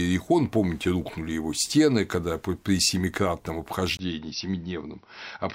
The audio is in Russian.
Иерихон, помните, рухнули его стены, когда при семикратном обхождении, семидневном